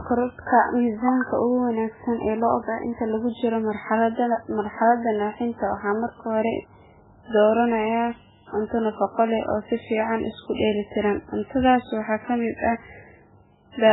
korodhka miisanka ugu wanaagsan ee lo'da inta lagu jiro marxaladda naaxinta waxaan marka hore dooranayaa cunto nafaqo leh oo si fiican isku dheelitiran. Cuntadaas waxaa ka mid ah